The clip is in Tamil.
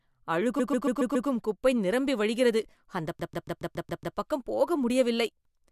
அழுகும் குப்பை நிரம்பி வழிகிறது. அந்தப் பக்கம் போக முடியவில்லை.